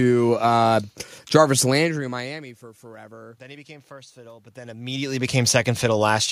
to uh, Jarvis Landry in Miami for forever. Then he became first fiddle, but then immediately became second fiddle last